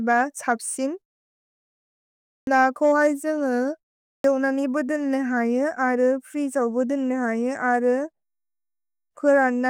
एब त्सप्सिन्। नकव् है जुन्गु जौ ननि बुदेन् नने है, अर्र फ्रिजव् बुदेन् नने है, अर्र कोरन